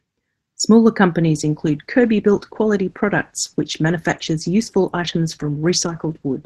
Smaller companies include KirbyBuilt Quality Products, which manufactures useful items from recycled wood.